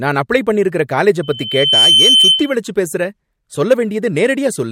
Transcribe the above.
நான் அப்ளை பண்ணிருக்கற காலேஜ பத்தி கேட்டா ஏன் சுத்திவளைச்சு பேசுற? சொல்ல வேண்டியத நேரடியா சொல்லு.